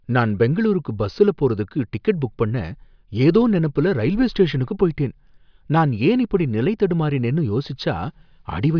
நான் பெங்களூருக்கு பஸ்ல போறதுக்கு டிக்கெட் புக் பண்ண ஏதோ நெனப்புல ரயில்வே ஸ்டேஷனுக்கு போயிட்டேன். நான் ஏன் இப்படி நிலை தடுமாறினேன்னு யோசிச்சா அடி